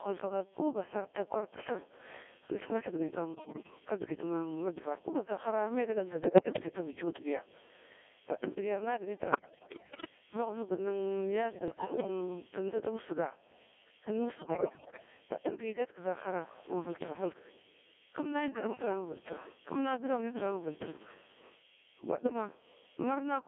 koba sarta kwar kthr unthuknathug ne kdgi madvara kobaba ʒarhara arne gata dgit vdgudbiya, badum dgi nagnitra vulwha vulg yaʒhigl kdʒdan usga nsugara badum dgi gatgʒarhara nnvitrvulg kmna indra mitra invltrvulg km agra mitra invlt, baduma marna